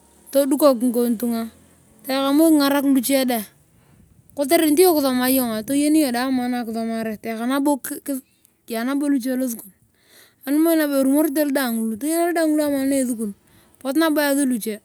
Taeka moi kingarak luche dae kotere kisoma iyonga toyen amaan akusomare. Yaa moi lucho losukul animoi arumorete ludangulu tayena amaan esuku potu nabo easi luche